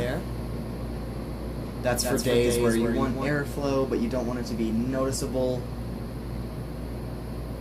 there. That's for days where you want airflow, but you don't want it to be noticeable.